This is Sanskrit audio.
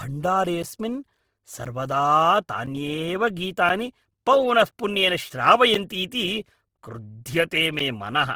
भण्डारेऽस्मिन् सर्वदा तान्येव गीतानि पौनःपुन्येन श्रावयन्तीति क्रुद्ध्यते मे मनः।